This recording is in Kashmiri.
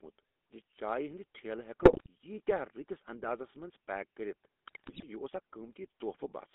زِ چائے ہٕنٛدۍ ٹھیلہٕ ہیکو ییتیاہ رٔتِس اندازس منٛز پیک کٔرتھ زِ یہِ اوس اکھ قیمتی تحفہٕ باسان۔